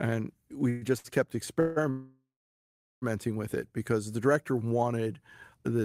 And we just kept experimenting with it because the director wanted this